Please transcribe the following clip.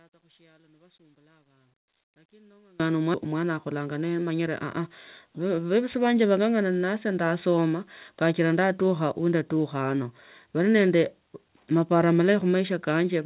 saa khusialo mna nebasambula nga abandu lakini nong’ang’ane omwana omwana akhulanga namangilo aaha bebusi banje balang’ang’ana nase ndasoma bachila ndatukha we ndatukha ana bali nende maparo malayi khumaisha kanje